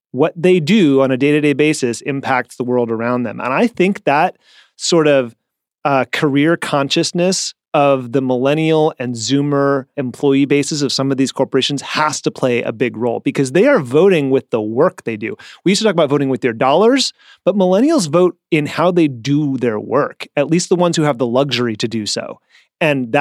what they do on a day to day basis impacts the world around them. And I think that sort of uh, career consciousness of the millennial and Zoomer employee bases of some of these corporations has to play a big role because they are voting with the work they do. We used to talk about voting with their dollars, but millennials vote in how they do their work, at least the ones who have the luxury to do so. And